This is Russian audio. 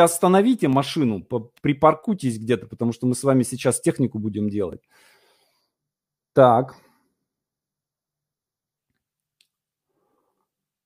остановите машину, припаркуйтесь где-то, потому что мы с вами сейчас технику будем делать. Так.